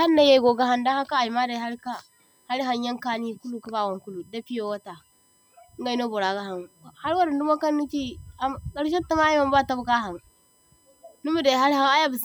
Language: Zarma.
day’harino ay gogahan daŋ haka ayma dayhari ka hari hanyaŋ kani kulu kaba wankulu da piyowata ingayno burra gahan, haro din dumo kan nichi am karshantama aywo ay manba taba kahaŋ, nima dayharihaŋ ay abisa